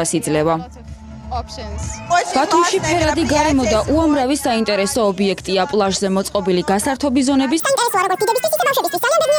იძლევა. ბათუმში ფერადი გარემო და უამრავი საინტერესო ობიექტია პლაჟზე მოწყობილი გასართობი ზონების საინტერესოა როგორც დიდებისთვის ისე ბავშვებისთვის ძალიან ბედნიერი